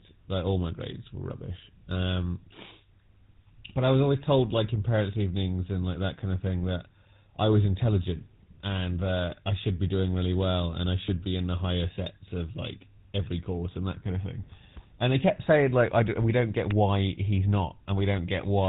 Like all my grades were rubbish. Um, but I was always told, like in parents' evenings and like that kind of thing, that I was intelligent and that I should be doing really well and I should be in the higher sets of like every course and that kind of thing and they kept saying like do, we don't get why he's not and we don't get why